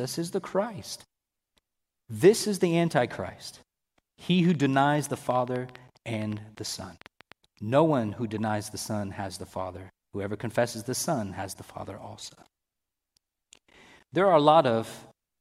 is the Christ? This is the Antichrist, he who denies the Father and the Son. No one who denies the Son has the Father. Whoever confesses the Son has the Father also. There are a lot of